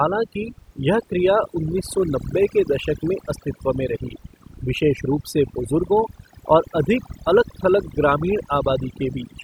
हालाँकि, यह क्रिया उन्नीस सौ नब्बे के दशक में अस्तित्व में रही, विशेष रूप से बुज़ुर्गों और अधिक अलग थलग ग्रामीण आबादी के बीच।